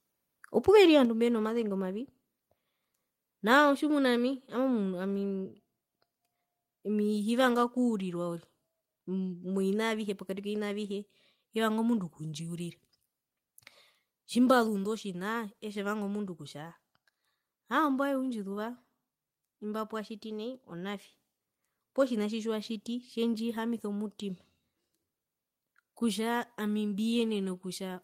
opuveri ovandu mbeno mazenge omavi nao tjimuna ami owami omu mu ami hivanga okuurirwa uriri movina avihe pokati kovina avihe hivanga omundu okundjiurira tjimbazunda otjina etjevanga omundu kutja aaa mbwae undjizuva imba puwatjiti nai onavi poo tjina tjiwatjiti tjendji hamisa omutima kutja ami mbiyenene kutja